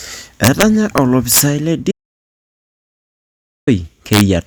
Etanya olopisai le keyia